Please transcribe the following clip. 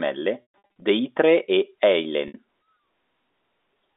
gemelle, Deirdre e Eileen.